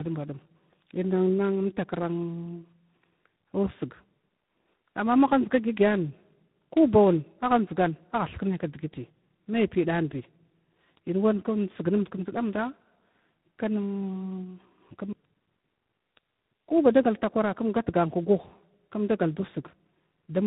badum badum innmtakra usg, amma maha dʒga gya gyan kuba wa maha dʒgana athuknabi bandʒ ndawi maipidanbi, inwan kmsgnmd kdʒddamda kmgitgan guh kmdagal da usg